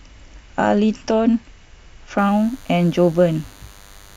Arlington Fawn and Jovan